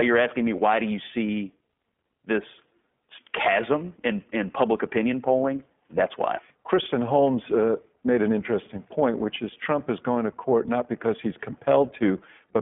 you're asking me, why do you see this chasm in, in public opinion polling. That's why. Kristen Holmes uh, made an interesting point, which is Trump is going to court not because he's compelled to, but